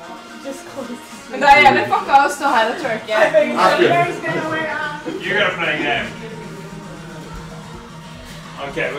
men det er jævlig fucka å stå her og twerke. You gotta play a game. Okay, we